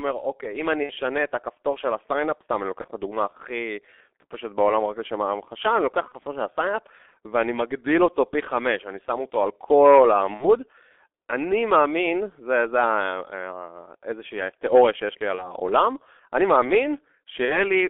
אומר, אוקיי, אם אני אשנה את הכפתור של הסיינאפ, סתם, אני לוקח את הדוגמה הכי פשוט בעולם רק לשם המחשה, אני לוקח את הכפתור של הסיינאפ ואני מגדיל אותו פי חמש, אני שם אותו על כל העמוד. אני מאמין, זה, זה אה, אה, איזושהי תיאוריה שיש לי על העולם, אני מאמין שיהיה לי